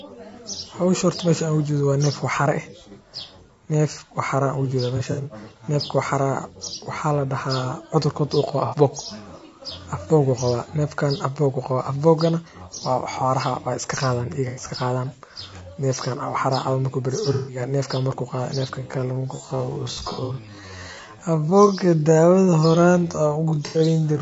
Howshan horta meesha aan ooga jeedo waa neef waxara ah cudurkan waxaa ladahaa boog waay isku daaranayin in la isticmaalo waxeey kobcisa dalaga ilaa laba jeer waxa laga sameeya